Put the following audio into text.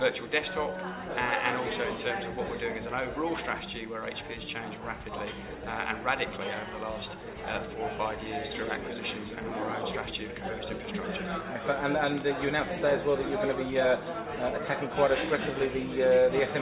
virtual desktop, uh, also in terms of what we're doing as an overall strategy where HP has changed rapidly uh, and radically over the last uh, four or five years through acquisitions and our own strategy of converged infrastructure. Excellent. And, and uh, you announced today as well that you're going to be uh, uh, attacking quite aggressively the, uh, the SMB